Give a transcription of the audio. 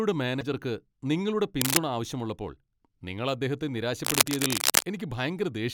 മാനേജർക്ക് നിങ്ങളുടെ പിന്തുണ ആവശ്യമുള്ളപ്പോൾ നിങ്ങൾ അദ്ദേഹത്തെ നിരാശപ്പെടുത്തിയതിൽ എനിക്ക് ഭയങ്കര